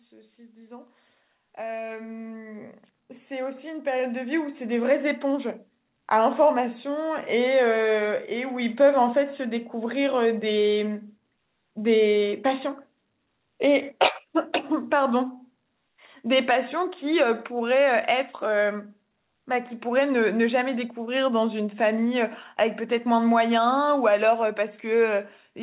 euh, 6 10 ans, euh, c'est aussi une période de vie où c'est des vraies éponges à information et, euh, et où ils peuvent en fait se découvrir euh, des, des passions. Et, pardon, des passions qui euh, pourraient euh, être euh, bah, qui pourraient ne, ne jamais découvrir dans une famille euh, avec peut-être moins de moyens ou alors euh, parce que euh,